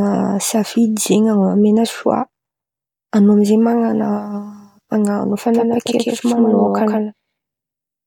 safidy zen̈y an̈ao amian̈a soaha, an̈ao zen̈y man̈ana fan̈apan-kevitry manôkan̈a,